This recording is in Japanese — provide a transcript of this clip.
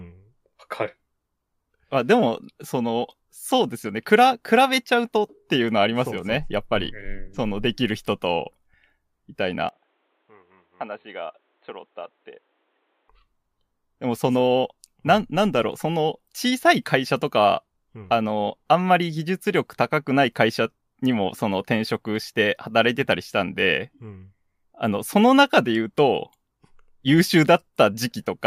ん。わかる。あ、でも、その、そうですよね。くら、比べちゃうとっていうのありますよね。そうそうやっぱり、そのできる人と、みたいな話がちょろっとあって。でもその、な、なんだろう、その小さい会社とか、うん、あの、あんまり技術力高くない会社にもその転職して働いてたりしたんで、うん、あの、その中で言うと、優秀だった時期と